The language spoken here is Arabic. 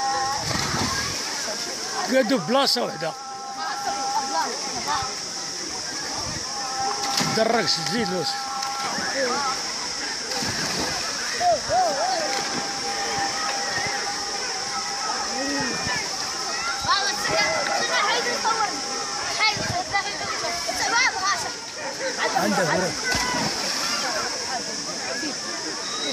قعدوا بلاصه وحده درك زيد لوسف عنده فرق